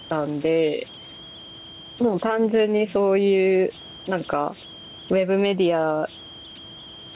たんで、もう単純にそういう、なんか、ウェブメディア